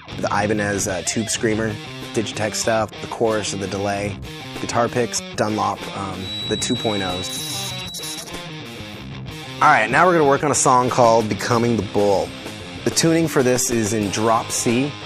the Ibanez uh, Tube Screamer, Digitech stuff, the chorus of the delay, guitar picks, Dunlop, um, the 2.0s. All right, now we're gonna work on a song called Becoming the Bull. The tuning for this is in drop C.